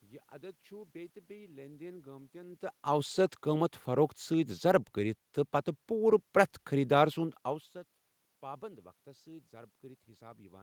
یہِ عدد چھُ بیٚیہِ تہِ بیٚیہِ لین دین گٔمٕتیٚن تہٕ اوسط قۭمتھٕ فروخت سۭتۍضرب کٔرِتھ تہٕ پتہٕ پوٗرٕ پرٛٮ۪تھ خٔریٖدار سُنٛد اوسط پابنٛد وقتَس سۭتۍ ضرب کٔرِتھ حساب یِوان